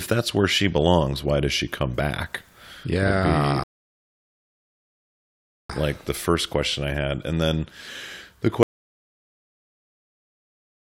that's where she belongs, why does she come back? Yeah. like the first question I had. And then the question